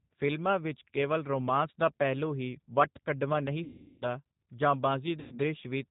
ਫਿਲਮਾਂ ਵਿਚ ਕੇਵਲ ਰੋਮਾਂਸ ਦਾ ਪਹਿਲੂ ਹੀ ਵੱਟ-ਕੱਢਵਾਂ ਨਹੀਂ ਹੁੰਦਾ, ਜਾਂਬਾਜ਼ੀ ਦੇ ਦ੍ਰਿਸ਼ ਵੀ